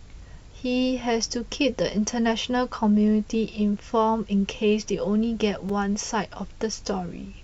he has to keep the international community informed in case they only get one side of the story